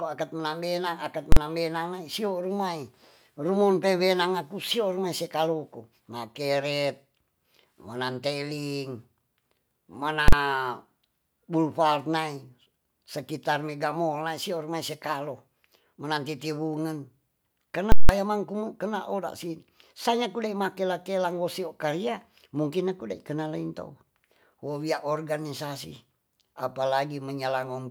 ko akat memang bena akat menang bena nai sio rumai. rumompr wena ngaku sio rumai se kalungku. makeret, manan teling mana bumfalt ne sekitar mega mol nai sior nae sakalo menang titi wungen kena waeman kumen kena oda si sanya kudai ma kela kelang wo si o karia mungkin naku de kena lain tou wo wia organisasi apalagi menyala ngom